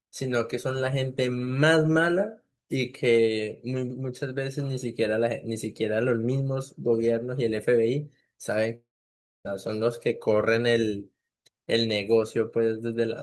sino que son la gente más mala y que mu- muchas veces ni siquiera la, gen- ni siquiera los mismos gobiernos y el FBI saben sea, son los que corren el, el negocio pues desde las